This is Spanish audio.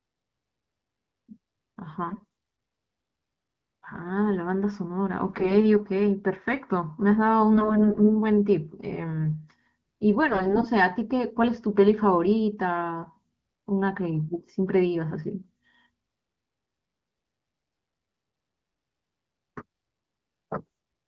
ajá. Ah, la banda sonora. Ok, ok, perfecto. Me has dado una buen- un buen tip. Em, y bueno, no sé, ¿a ti qué, cuál es tu peli favorita? Una que siempre digas así.